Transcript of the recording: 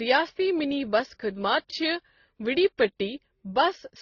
ریاستی mini bus خٔدمات چھِ وڈی پٹی بس